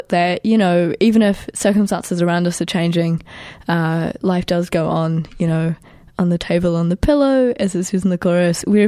that, you know, even if circumstances around us are changing, uh, life does go on, you know. On the table, on the pillow, as it says in the chorus, wherever